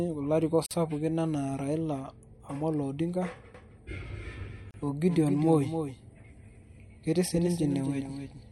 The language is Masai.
kulo arikok sapukin enaa Raila Amolo Odinga, o Gideon Moi, ketii sininche inewueji.